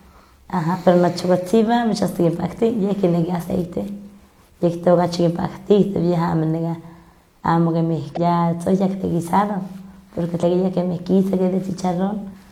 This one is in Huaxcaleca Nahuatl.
aha pero nochokotzitziwan mach asta kinpakti, yeh kinekih aceite, yeh kihtowa okachi kinpakti, amo kemih nekah amo kemih ya tzohyak de guisado, porque manteka kemih kisa ke de chicharrón,